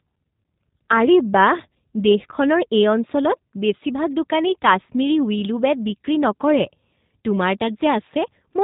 আৰে বাহ! দেশখনৰ এই অঞ্চলত বেছিভাগ দোকানেই কাশ্মিৰী উইলো বেট বিক্ৰী নকৰে। তোমাৰ তাত যে আছে